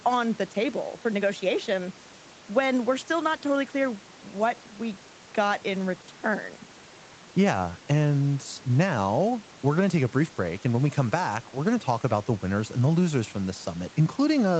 on the table for negotiation when we're still not totally clear what we got in return. Yeah, and now we're going to take a brief break. And when we come back, we're going to talk about the winners and the losers from this summit, including a